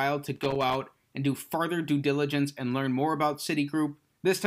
while to go out and do further due diligence and learn more about Citigroup this